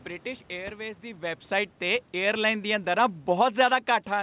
British Airways ਦੀ website 'ਤੇ airline ਦੀਆਂ ਦਰਾਂ ਬਹੁਤ ਜ਼ਿਆਦਾ ਘੱਟ